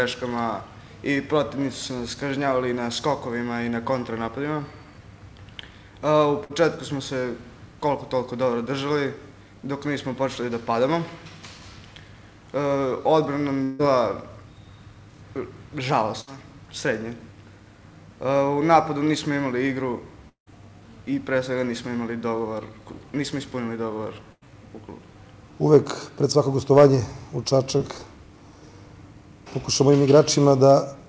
greškama i protivnicu smo skažnjavali na skokovima i na kontranapadima. U početku smo se koliko toliko dobro držali, dok mi smo počeli da padamo. E, odbrana nam bila žalosna, srednja. E, u napadu nismo imali igru i pre svega nismo imali dogovor, nismo ispunili dogovor u klubu. Uvek pred svako gostovanje u Čačak pokušamo mojim igračima da